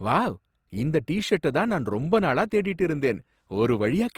Wow இந்த T ஷர்ட்ட தான் நான் ரொம்ப நாளா தேடிட்டு இருந்தேன். ஒருவழியா